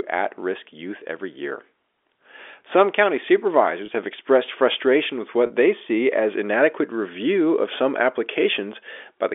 at risk youth every year. Some county supervisors have expressed frustration with what they see as inadequate review of some applications by the